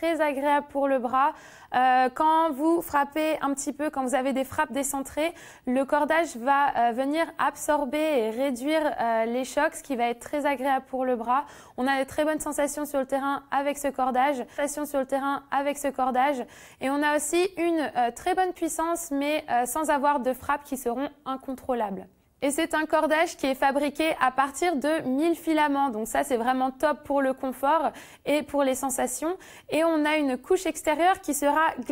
très agréable pour le bras. Euh, quand vous frappez un petit peu, quand vous avez des frappes décentrées, le cordage va euh, venir absorber et réduire euh, les chocs, ce qui va être très agréable pour le bras. On a de très bonnes sensations sur le terrain avec ce cordage et on a aussi une très bonne puissance mais sans avoir de frappes qui seront incontrôlable. Et c'est un cordage qui est fabriqué à partir de 1000 filaments. Donc ça, c'est vraiment top pour le confort et pour les sensations. Et on a une couche extérieure qui sera